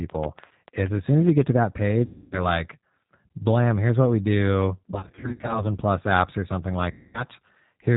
people, is as soon as you get to that page, like, blam, here's what we do, like 3,000 plus apps or something like that here's